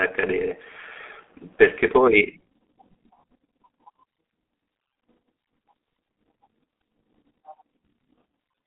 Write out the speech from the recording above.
accadere, perché poi...